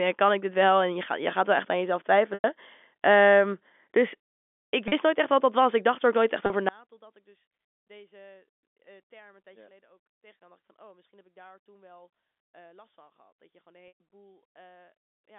kan ik dit wel? En je gaat, je gaat wel echt aan jezelf twijfelen. Ehm, dus ik wist nooit echt wat dat was. Ik dacht er ook nooit echt over na. Totdat ik dus deze uh, term een tijdje geleden ook tegenkwam. dacht ik van, oh, misschien heb ik daar toen wel eh, last van gehad. Dat je gewoon de hele boel eh,